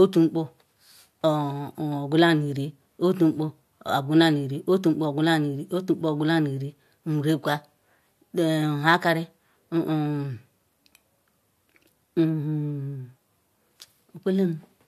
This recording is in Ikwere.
otu nkpo nu-ogwu-la-nu-Irin, otu nkpo ogwure La-nu- Irin, otu nkpo ogwu-la-nu-Irin nrekwiya nmm nhakari mmm okwelem.